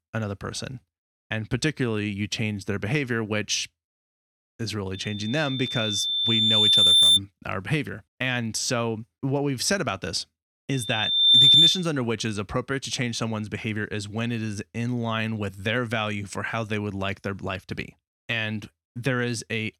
another person. And particularly, you change their behavior, which is really changing them because we know each other from our behavior. And so, what we've said about this is that the conditions under which it is appropriate to change someone's behavior is when it is in line with their value for how they would like their life to be. And there is a